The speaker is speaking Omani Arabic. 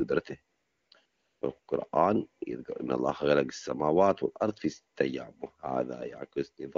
بجدرته، فالقرآن يذكر أن الله خلج السماوات والأرض في ستة أيام، وهذا يعكس